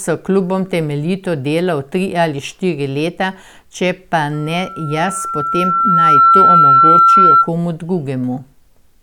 s klubom temeljito delal tri ali štiri leta, če pa ne jaz, potem naj to omogočijo komu drugemu.